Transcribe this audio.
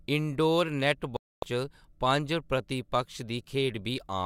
indoor netball च पंज-प्रति-पक्ष दी खेढ बी